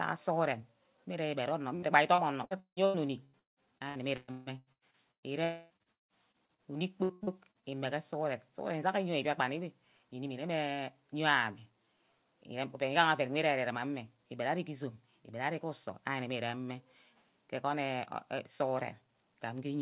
ntagha sughuren mme ebere ornor, ime idum onor, mme gba ite ornick imege sughuren, sughuren izack eni biakpan enwe inime nne yene nyo amme oven wu ire-re-rem amin, igbere ari ki izome, ibere ari ku usor ari kibbi ireme ke agone sughuren igamge